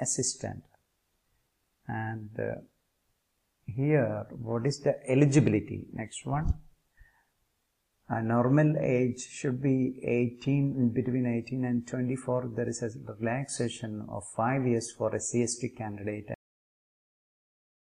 assistant and uh, here what is the eligibility next one a normal age should be 18 between 18 and 24 there is a relaxation of 5 years for a CST candidate